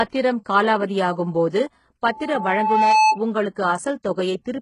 பத்திரம் காலாவதியாகும் போது, பத்திர வழங்குநர் உங்களுக்கு அசல் தொகையைத்